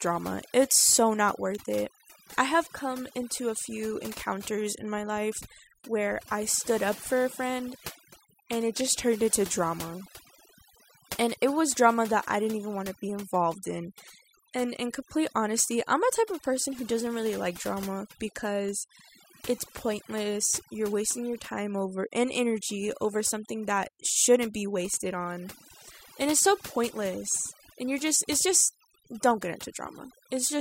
drama. It's so not worth it. I have come into a few encounters in my life where I stood up for a friend and it just turned into drama. And it was drama that I didn't even want to be involved in and in complete honesty, I'm a type of person who doesn't really like drama because it's pointless. You're wasting your time over and energy over something that shouldn't be wasted on. And it's so pointless. And you're just, it's just, don't get into drama. It's